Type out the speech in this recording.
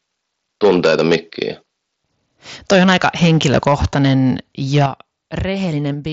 tunteita mikkiin. Toi on aika henkilökohtainen ja rehellinen